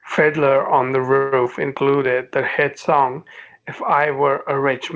"Fiddler on the Roof" included the hit song "If I Were a Rich